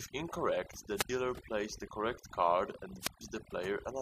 If incorrect the dealer plays the correct card and gives the player another